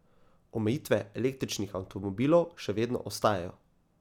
Omejitve električnih avtomobilov še vedno ostajajo.